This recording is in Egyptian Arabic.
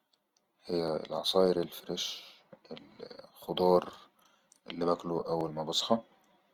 هي العصاير الفرش الخضار اللي باكلو اول ما بصحة